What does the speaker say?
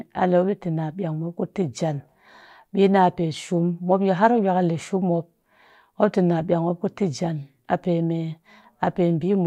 allah mop ɗiitɨ naɓe'ank mop ku tijan ɓi na le shum har mop yakal le shum mop mopti naɓe'ank mop ku tijan a peme ɓi mi